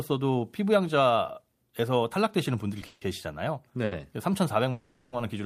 있었어도 피부양자 에서 탈락되시는 분들이 계시잖아요. 네. 3,400만 원 기준을